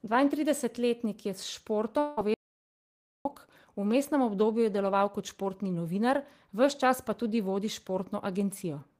Dvaintridesetletnik je s športom povezan nog, v vmesnem obdobju je deloval kot športni novinar, ves čas pa tudi vodi športno agencijo.